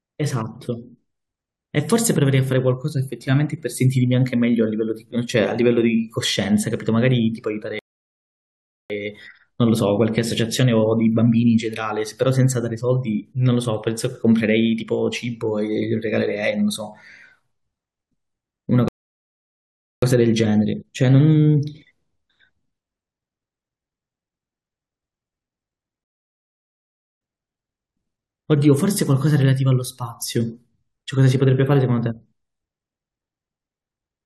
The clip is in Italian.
Esatto. E forse proverei a fare qualcosa effettivamente per sentirmi anche meglio a livello di, cioè, a livello di coscienza, capito? Magari tipo aiutare, non lo so, qualche associazione o dei bambini in generale, se- però senza dare soldi, non lo so, penso che comprerei tipo cibo e lo regalerei, non lo so, una cosa del genere. Cioè, non... Oddio, forse qualcosa relativo allo spazio. Cioè, cosa si potrebbe fare secondo te?